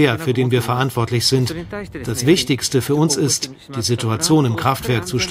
sehr, für den wir verantwortlich sind. Das Wichtigste für uns ist, die Situation im Kraftwerk zu